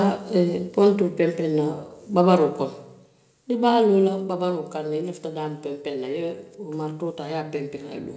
ee pontoo penpeŋ na babaroo kono, i be a loo la babaroo kaŋ ne i lafita daamiŋ penpeŋ na i ye maratoo taa i ye a penpeŋ a ye duŋ.